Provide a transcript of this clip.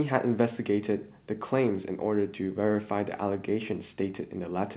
had investigated the claims in order to verify the allegations stated in the letter